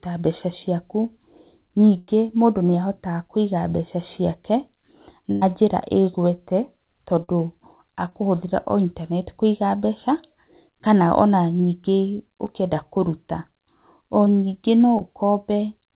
mbeca ciaku ningĩ mũndũ nĩ ahotaga kũiga mbeca ciake na njĩra ĩgwĩte tondũ akũhũthĩra o intaneti kũiga mbeca ona kana ningĩ ũkĩenda kũruta, o ningĩ no ũkombe